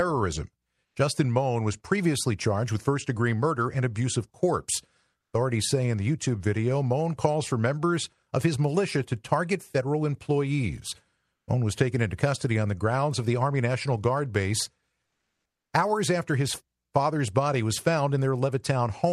Terrorism. Justin Mohn was previously charged with first degree murder and abuse of corpse. Authorities say in the YouTube video, Mohn calls for members of his militia to target federal employees. Mohn was taken into custody on the grounds of the Army National Guard base hours after his father's body was found in their Levittown